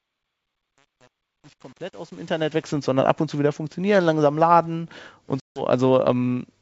oft so, dass diese Seiten dann nicht komplett aus dem Internet weg sind, sondern ab und zu wieder funktionieren, langsam laden und Also ähm,